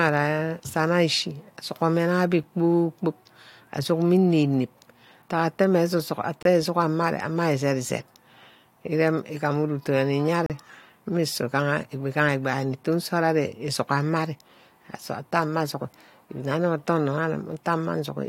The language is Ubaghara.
your ýe san ayo îchi. asumme abe kpor-kpork. asuk mme înep-nep, ntack atte mme asuk-suk. atte mme asusuk ama yor arear amma your îzed-îzed. asuk mme înep-nep. ntack atte mme asusuk ama yor arear amma your îzed-îzed. Érem ígam uru deyne îyari. mmusu ífugaha ton nsort ari suk ama arí nte ama asukhi. nne ite nne anim íte ama nsukhi.